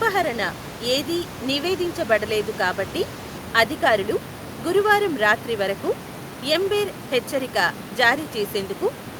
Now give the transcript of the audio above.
అపహరణ ఏది నివేదించబడలేదు కాబట్టి, అధికారులు గురువారం రాత్రి వరకు ఎమ్బెర్ హెచ్చరిక జారీ చేసేందుకు